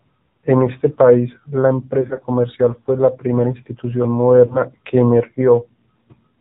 En este país, la empresa comercial fue la primera institución moderna que emergió.